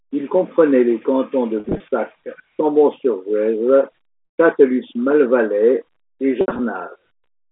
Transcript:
Il comprenait les cantons de Boussac, Chambon-sur-Voueize, Châtelus-Malvaleix et Jarnages.